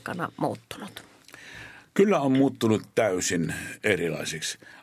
aikana muuttunut? kyllä on muuttunut täysin erilaisiksi.